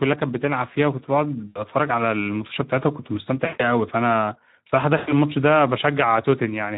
كلها كانت بتلعب فيها وكنت بقعد اتفرج على الماتشات بتاعتها وكنت مستمتع بيها قوي فانا بصراحه داخل الماتش ده بشجع توتن يعني